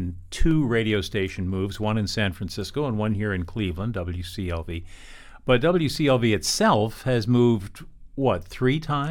in two radio station moves, one in San Francisco and one here in Cleveland, WCLV. But WCLV itself has moved, what, three times?